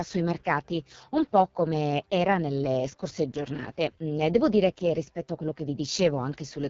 sui mercati, un po' come era nelle scorse giornate. Mm, devo dire che rispetto a quello che vi dicevo anche